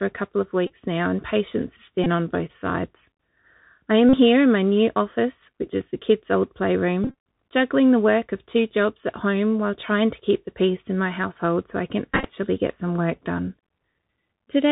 for a couple of weeks now, and patience is thin on both sides. I am here in my new office, which is the kids' old playroom, juggling the work of two jobs at home while trying to keep the peace in my household so I can actually get some work done. Today,